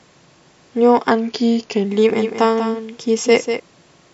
Neo Anngee Ken Lim and Tan Kee Sek